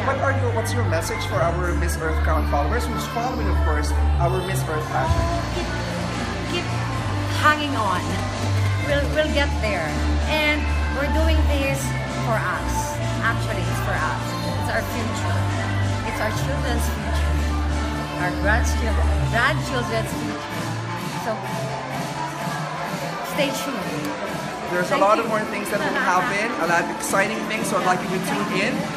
what are your what's your message for our Miss Earth Crown followers who's following, of course, our Miss Earth passion? Keep, keep hanging on. We'll we'll get there. And we're doing this for us. Actually, it's for us. It's our future. It's our children's future. Our grandchildren, grandchildren's future. So stay tuned. There's Thank a lot you. of more things that will happen, a lot of exciting things, so I'd like you to tune in.